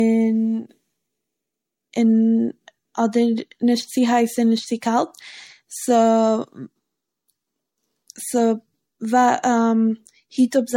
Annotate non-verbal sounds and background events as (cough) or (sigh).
און (hesitation) אדער נישט צו הייס און נישט צו קאלט, ס'... ווא... (hesitation) היט אפ